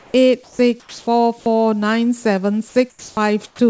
eight six four four nine seven six five